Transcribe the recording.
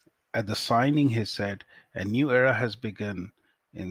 At the signing he said A new era has begun in